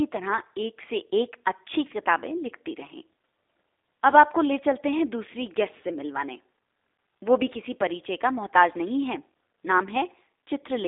तरह एक से एक अच्छी किताबें लिखती रहें अब आपको ले चलते हैं दूसरी गेस्ट से मिलवाने वो भी किसी परिचय का मोहताज नहीं है नाम है चित्रलेखा